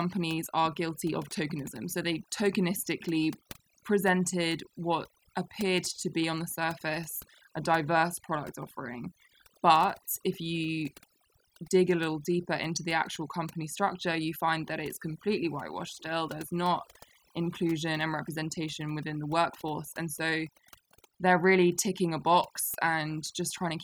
companies are guilty of tokenism. So they tokenistically presented what appeared to be on the surface a diverse product offering. But if you dig a little deeper into the actual company structure, you find that it's completely whitewashed still. There's not inclusion and representation within the workforce. And so they're really ticking a box and just trying to